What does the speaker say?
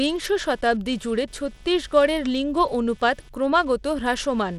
বিংশ শতাব্দী জুড়ে ছত্তিশগড়ের লিঙ্গ অনুপাত ক্রমাগত হ্রাসমান।